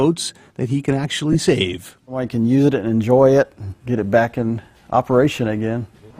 boats that he can actually save. I can use it and enjoy it, get it back in operation again.